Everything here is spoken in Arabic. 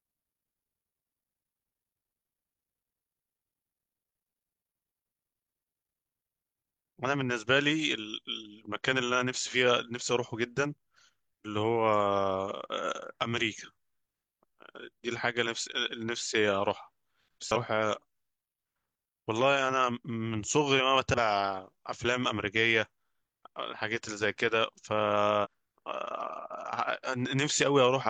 انا بالنسبه لي ال- المكان اللي انا نفسي فيها نفسي اروحه جدا اللي هو آه، امريكا دي الحاجه نفسي اللي نفسي اروحها بس اروح آه، والله انا من صغري ما بتابع افلام امريكيه الحاجات اللي زي كده ف آه، نفسي قوي اروح